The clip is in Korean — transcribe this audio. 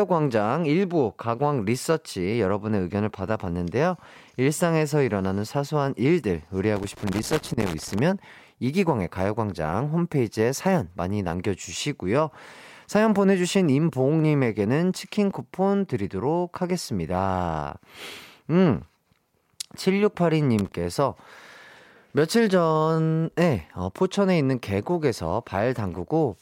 가요광장 일부 가광 리서치 여러분의 의견을 받아봤는데요. 일상에서 일어나는 사소한 일들 의뢰하고 싶은 리서치 내용 있으면 이기광의 가요광장 홈페이지에 사연 많이 남겨주시고요. 사연 보내주신 임보홍님에게는 치킨 쿠폰 드리도록 하겠습니다. 음, 7682님께서 며칠 전에 어, 포천에 있는 계곡에서 발 담그고